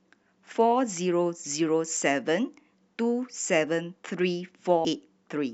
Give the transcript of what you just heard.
four zero zero seven two seven three four eight three